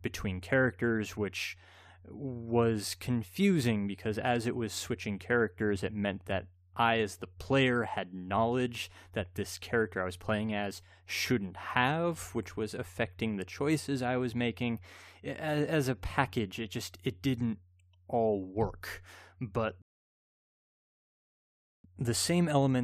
between characters, which was confusing because as it was switching characters, it meant that I, as the player, had knowledge that this character I was playing as shouldn't have, which was affecting the choices I was making. As a package, it just it didn't all work. But the same elements